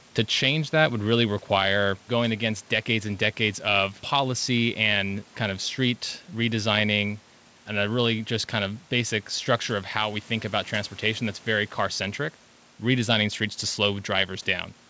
To change that would really require going against decades and decades of policy and kind of street redesigning and a really just kind of basic structure of how we think about transportation that's very car centric, redesigning streets to slow drivers down,